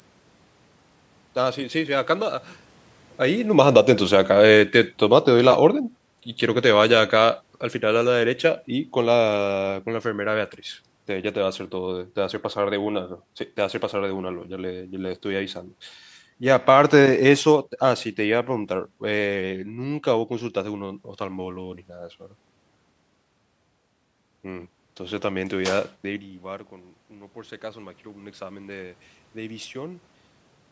Ah, sí, sí, sí, acá anda- ahí nomás andate entonces acá. Eh, te toma, te doy la orden y quiero que te vaya acá al final a la derecha y con la, con la enfermera Beatriz. Te- Ella te va a hacer todo, te va a hacer pasar de una, ¿no? Sí, te va a hacer pasar de una, ¿no? Ya le, ya le estoy avisando. Y aparte de eso, ah, sí, te iba a preguntar, eh, nunca vos consultaste a un oftalmólogo ni nada de eso, ¿verdad? Mm. Entonces también te voy a derivar con uno por si acaso, me quiero un examen de, de visión